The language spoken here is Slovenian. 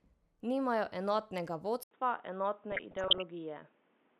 Nimajo enotnega vodstva, enotne ideologije.